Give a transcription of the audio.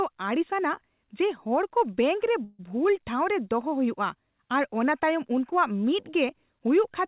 ᱟᱲᱤᱥ ᱟᱱᱟᱜ ᱡᱮ ᱦᱚᱲ ᱠᱚ ᱵᱮᱝᱠ ᱨᱮ ᱵᱷᱩᱞ ᱴᱷᱟᱶ ᱨᱮ ᱫᱚᱦᱚ ᱦᱩᱭᱩᱜᱼᱟ , ᱟᱨ ᱚᱱᱟ ᱛᱟᱭᱚᱢ ᱩᱱᱠᱩᱣᱟᱜ ᱢᱤᱫ ᱜᱮ ᱦᱩᱭᱩᱜ